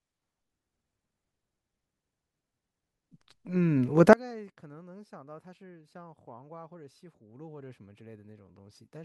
嗯，我大概可能能想到它是像黄瓜或者西葫芦或者什么之类的那种东西，但